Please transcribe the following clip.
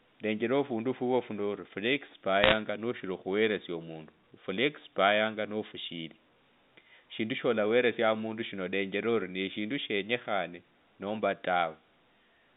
lenjela ofundu fufyofuno ori fulexpire noshili khwelrsia omundu fulexpirenga no fushili shindu sholelesianga omundu lenjela ori neshindu shenyekhane nomba tawe